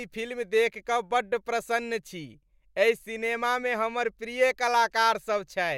Film देखि बड्ड प्रसन्न छी। एहि सिनेमामे हमर प्रिय कलाकारसभ छथि।